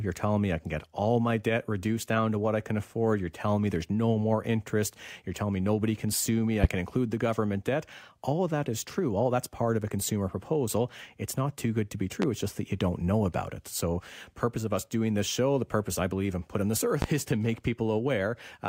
You're telling me I can get all my debt reduced down to what I can afford. You're telling me there's no more interest. You're telling me nobody can sue me. I can include the government debt. All of that is true. All that's part of a consumer proposal. It's not too good to be true. It's just that you don't know about it. So, purpose of us doing this show, the purpose I believe and put on this earth is to make people aware